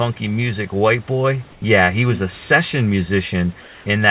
funky music, White Boy. Yeah, he was a session musician in